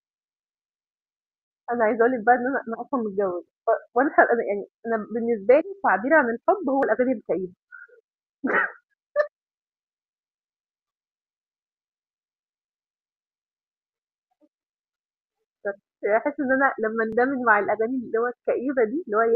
انا عايزه اقول لك بقى ان انا أنا اصلا متجوزه ف- وانا ح- أنا- يعني انا بالنسبه لي تعبيري عن الحب هو الاغاني الكئيبه أكتر، باحس إن أنا لمّا اندمج مع الأغاني اللي هو الكئيبة دي، اللي هو